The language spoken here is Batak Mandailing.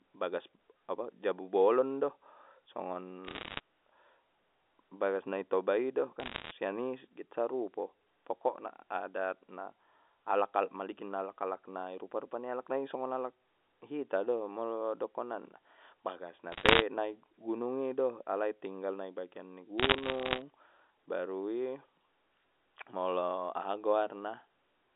bagas apa jabu bolon do songon bagas na itoba i do sian i get sarupo pokokna adat na alakna maligin alak-alak nai rupa rupa ni alak nai songon alak hita do molo dokonanna bagas na pe na i gunung i do alai tinggal nai ibagain ni gunung baru i molo aha goarna.